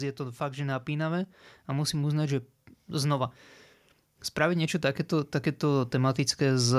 je to fakt, že napínavé a musím uznať, že znova, spraviť niečo takéto, takéto tematické s